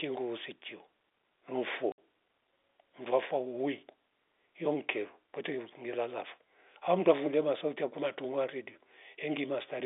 ngoo sikyo nufwo ndwafa uwi yonkero kwete iruk ngilala vo au mndwa fungulia masauti ya kumatunwa redio hengi mastarehe